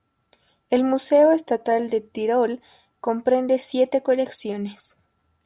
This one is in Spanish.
El museo estatal del Tirol comprende siete colecciones.